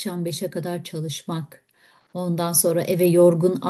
akşam beşe kadar çalışmak. Ondan sonra eve yorgun argın